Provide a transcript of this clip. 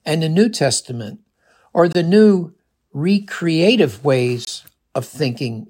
and the New Testament or the new recreative ways of thinking